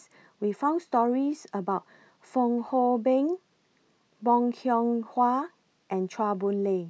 We found stories about Fong Hoe Beng Bong Hiong Hwa and Chua Boon Lay